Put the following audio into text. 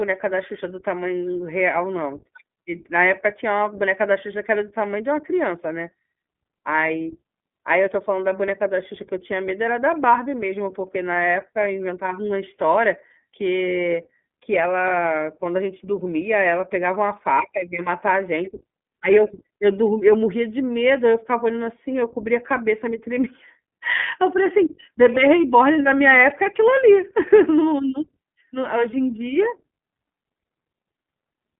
boneca da Xuxa do tamanho real, não. E na época tinha uma boneca da Xuxa que era do tamanho de uma criança, né? Aí, aí eu tô falando da boneca da Xuxa que eu tinha medo, era da Barbie mesmo, porque na época inventava uma história que, que ela, quando a gente dormia, ela pegava uma faca e vinha matar a gente. Aí eu, eu, dormi, eu morria de medo, eu ficava olhando assim, eu cobria a cabeça, me tremia eu falei assim, bebê reborn na minha época é aquilo ali. Não- não- não- hoje em dia,